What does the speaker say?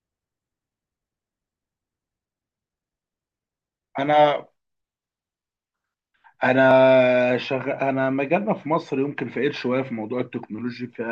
انا انا شغ... انا مجالنا في مصر يمكن فقير شويه في موضوع التكنولوجي